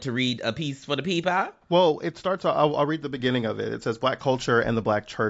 to read a piece for the people? Well, it starts. I'll, I'll, read the beginning of it. It says, "Black culture and the black church